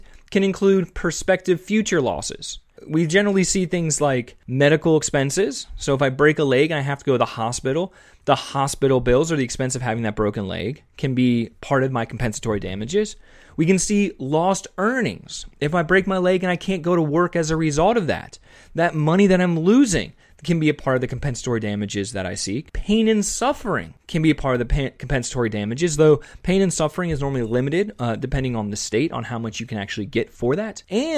can include prospective future losses we generally see things like medical expenses. So if I break a leg and I have to go to the hospital, the hospital bills or the expense of having that broken leg can be part of my compensatory damages. We can see lost earnings. If I break my leg and I can't go to work as a result of that, that money that I'm losing, can be a part of the compensatory damages that I seek. Pain and suffering can be a part of the pain, compensatory damages, though pain and suffering is normally limited uh, depending on the state on how much you can actually get for that. And